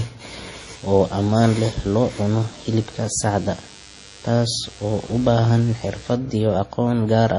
oo ammaan ah loo cuno hilibka sacda, taas oo u baahan xirfad iyo aqoon gaar